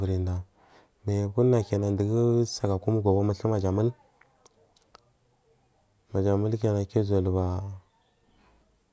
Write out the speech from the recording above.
virida nai akurna kenan dugu saka j kumu guwobuwo tuwo majja amul maja a mul kenan kiya usuwa.